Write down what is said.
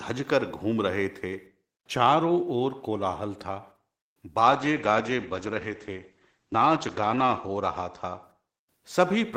धज कर घूम रहे थे चारों ओर कोलाहल था बाजे गाजे बज रहे थे नाच गाना हो रहा था सभी